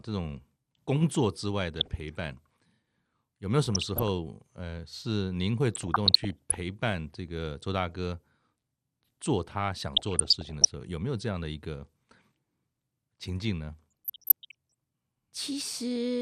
这种工作之外的陪伴，有没有什么时候呃是您会主动去陪伴这个周大哥做他想做的事情的时候，有没有这样的一个情境呢？其实